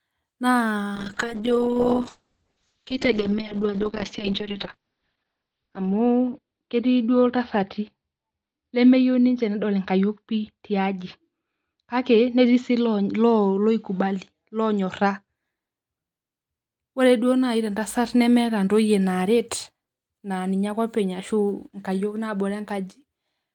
naa kajo kitengemee duo ajo kaa siai ichorita amu ketii duo iltasati lemeyieu duo ninche nedol inkayiok pi tiaji kake netii sii loonyoraa ore naaji te ntasat nemeeta ntoyie tiaji naaret naa ninye ake openy ashu nkayiok nabore enkaji